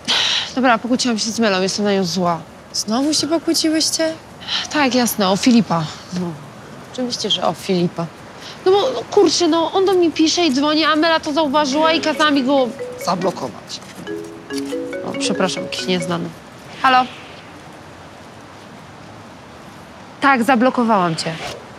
Dobra, pokłóciłam się z Melą, jestem na nią zła. Znowu się pokłóciłyście? Tak, jasne, o Filipa. No. Oczywiście, że o Filipa. No bo, no, kurczę, no, on do mnie pisze i dzwoni, a Mela to zauważyła i kazała mi go zablokować. O, przepraszam, jakiś nieznany. Halo? Tak, zablokowałam cię.